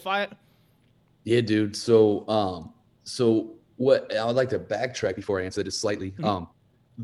it yeah dude so um so what i would like to backtrack before i answer that just slightly mm-hmm. um the